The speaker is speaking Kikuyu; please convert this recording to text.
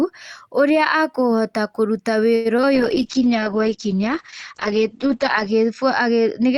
ũrĩa akũhota kũruta wĩra ũyũ ikinya gwa ikinya, agĩtuta agĩbu agĩ nĩ